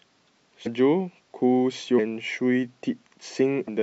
Parjo Khoo Seow and Shui Tit Sing in the